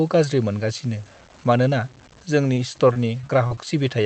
गाज्रि मोनगासिनो मानोना जोंनि स्टरनि ग्राहक सिबिथाया